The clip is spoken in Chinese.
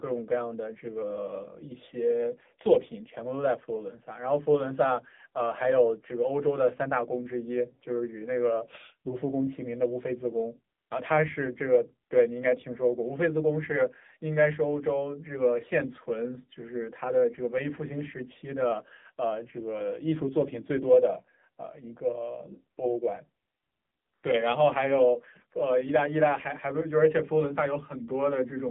各种各样的这个一些作品，全部都在佛罗伦萨。然后佛罗伦萨呃还有这个欧洲的三大宫之一，就是与那个卢浮宫齐名的乌菲兹宫。啊，它是这个，对，你应该听说过，乌菲兹宫是应该是欧洲这个现存，就是它的这个文艺复兴时期的呃这个艺术作品最多的呃一个博物馆。对，然后还有呃意大意大还还不就而且佛罗伦萨有很多的这种